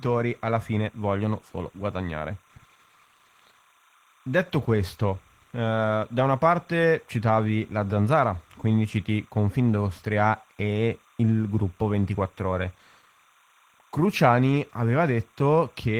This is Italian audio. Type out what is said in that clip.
editori alla fine vogliono solo guadagnare. Detto questo, eh, da una parte citavi la Zanzara, quindi citi Confindustria e il gruppo 24 ore. Cruciani aveva detto